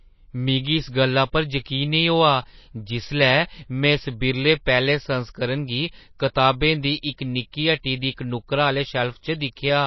मिगी इस गल्ला पर जकीन नेईं होआ जिसलै में इस बिरले पैह्‌ले संस्करण गी कताबें दी इक निक्की हट्टी दी इक नुक्करा आह्‌ले शैल्फ च दिक्खेआ।